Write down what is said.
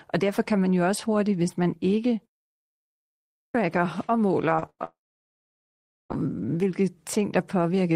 og derfor kan man jo også hurtigt, hvis man ikke tracker og måler og hvilke ting, der påvirker